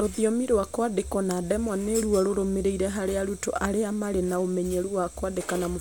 Rũthiomi rwa kwandĩkwo na ndemwa nĩruo rũrũmĩrĩire harĩ arutwo arĩa marĩ na ũmenyeru wa kwandĩka na